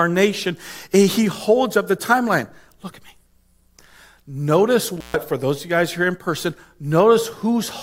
incarnation, eh, he holds up the timeline. Look at me. Notice what, for those of you guys here in person, notice who's